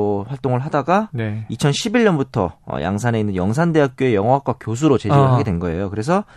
활동을 하다가 네. 2011년부터 어, 양산에 있는 영산대학교의 영어학과 교수로 재직을 아. 하게 된 거예요. 그래서